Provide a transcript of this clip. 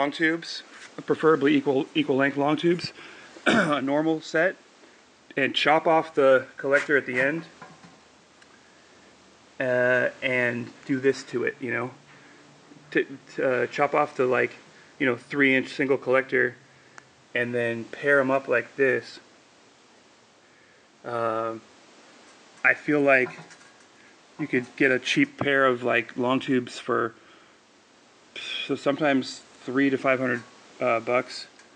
tubes, preferably equal equal length long tubes, a normal set, and chop off the collector at the end uh, and do this to it, you know, to, to uh, chop off the like, you know, three inch single collector and then pair them up like this. Uh, I feel like you could get a cheap pair of like long tubes for so sometimes three to 500 uh, bucks,